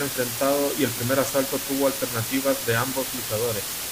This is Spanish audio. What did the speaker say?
enfrentado y el primer asalto tuvo alternativas de ambos luchadores.